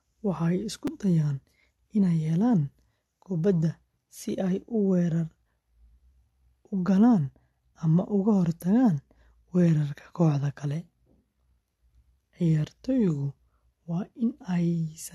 waxay isku dayaan in ay helaan kubadda si ay weerar u galaan ama uga hortagaan weerarka kooxda kale. Ciyaartoygu waa in aysan